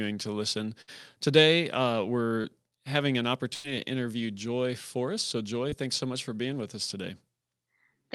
to listen. Today, uh, we're having an opportunity to interview Joy Forrest. So, Joy, thanks so much for being with us today.